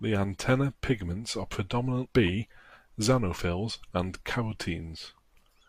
The antenna pigments are predominantly "b", xanthophylls, and carotenes.